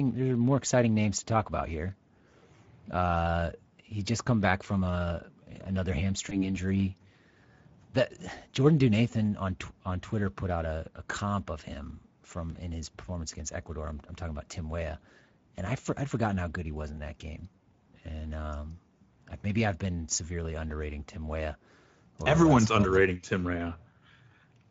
there's more exciting names to talk about here. Uh, he just come back from a another hamstring injury. That Jordan Dunathan on on Twitter put out a, a comp of him from in his performance against Ecuador. I'm, I'm talking about Tim Weah, and I for, I'd forgotten how good he was in that game, and um, maybe I've been severely underrating Tim Weah. Everyone's underrating Tim Weah.